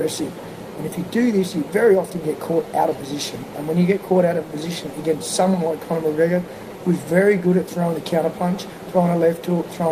aggressive. And if you do this, you very often get caught out of position. And when you get caught out of position against someone like Conor McGregor, who's very good at throwing the counterpunch, throwing a left hook, throwing